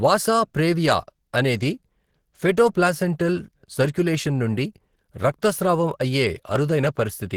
వాసా previa అనేది fetoplacental circulation నుండి రక్తస్రావం అయ్యే అరుదైన పరిస్థితి.